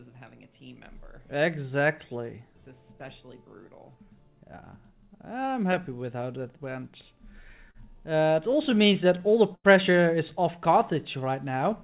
of having a team member. Exactly. It's especially brutal. Yeah. I'm happy with how that went. Uh, it also means that all the pressure is off Carthage right now.